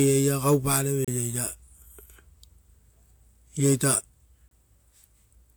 iraita gaupareveira. Iraita